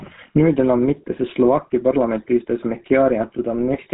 Nüüd enam mitte, sest Slovakkia parlament tühistas Meciari antud amnestia